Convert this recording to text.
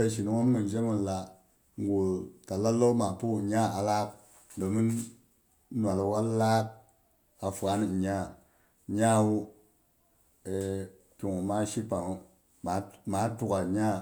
pai shinung haunhin je gun lah gu ta lallau ma piwu nya a lagh, nwall waal laak a fuwan nya nyawa ki guh ma ci panghu maa tukha nya,